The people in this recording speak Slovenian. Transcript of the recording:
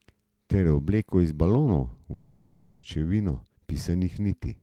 Ter obleko iz balonov, pajčevino pisanih niti.